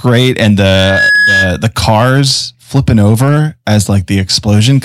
great and the the the cars flipping over as like the explosion